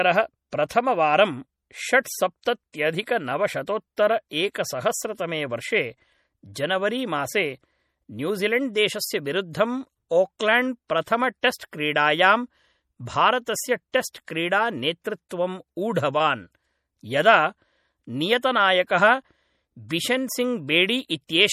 प्रथमवारं षट्सप्तत्यधिकनवशतोत्तरएकसहस्रतमे वर्षे जनवरीमासे न्यूज़िलेण्ड्देशस्य विरुद्धं ओक्लेण्ड्प्रथमटेस्ट्क्रीडायां भारतस्य टेस्ट्क्रीडा नेतृत्वं ऊढवान्, यदा नियतनायकः बिशेन् सिङ्घ् बेडी इत्येषः